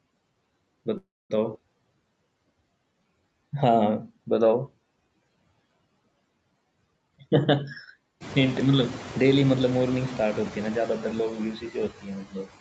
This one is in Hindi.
बताओ हाँ बताओ हिंट मतलब डेली मतलब मॉर्निंग स्टार्ट होती है ना ज्यादातर लोगों की उसी से होती है मतलब